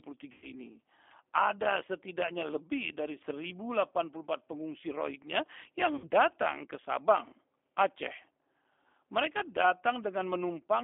ini ada setidaknya lebih dari 1084 pengungsi Rohingya yang datang ke Sabang, Aceh. Mereka datang dengan menumpangi